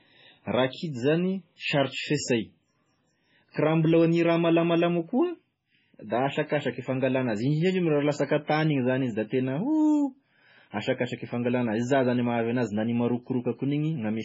raha kidy zany sarotry fesay ka raha mbola gny raha malamalama koa da asakasaky fangalagn'azy, igny eo i lasaka an-tagny igny zany izy da tena ohhh! Asakasaky fangalagna azy, za zany mahaavy anazy nany marokoroko a koa gn'igny gn'ame